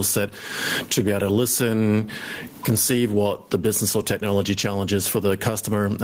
set to be able to listen, conceive what the business or technology challenge is for the customer, and